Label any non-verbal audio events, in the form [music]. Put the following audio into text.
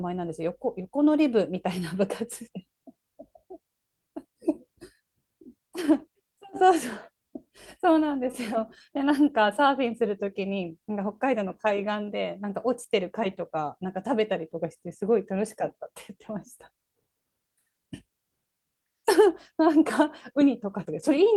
前なんですよ横、横乗り部みたいな部活で [laughs] そうそうそうそうなんですよ。でなんかサーフィンするときになんか北海道の海岸でなんか落ちてる貝とかなんか食べたりとかしてすごい楽しかったって言ってました。[laughs] なんかウニとかとかそれいい